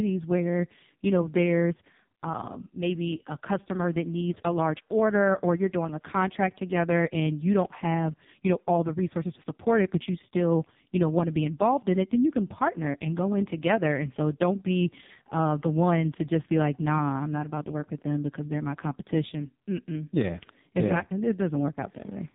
where, you know, there's um, maybe a customer that needs a large order or you're doing a contract together and you don't have you know all the resources to support it but you still you know want to be involved in it then you can partner and go in together and so don't be uh, the one to just be like nah i'm not about to work with them because they're my competition Mm-mm. yeah it's yeah. not, and it doesn't work out that way.